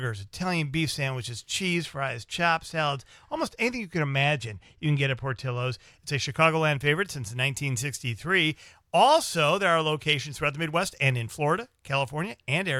Italian beef sandwiches, cheese fries, chops, salads, almost anything you can imagine you can get at Portillo's. It's a Chicagoland favorite since 1963. Also, there are locations throughout the Midwest and in Florida, California, and